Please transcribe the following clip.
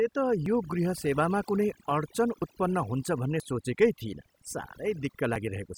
त यो गृह सेवामा कुनै अड्चन उत्पन्न हुन्छ भन्ने सोचेकै थिइनँ। साह्रै दिक्क लागिरहेको